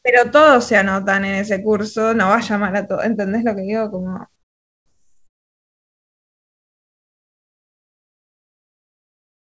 pero todos se anotan en ese curso, no va a llamar a todos, ¿entendés lo que digo? Como,